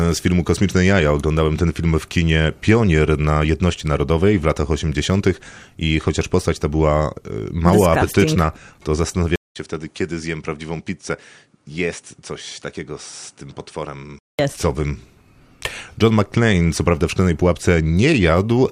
e, z filmu Kosmiczne Jaja. Oglądałem ten film w kinie Pionier na Jedności Narodowej w latach 80. i chociaż postać ta była e, mało apetyczna, to zastanawiałem się wtedy, kiedy zjem prawdziwą pizzę. Jest coś takiego z tym potworem jest. pizzowym. John McClane, co prawda w szklanej pułapce nie jadł,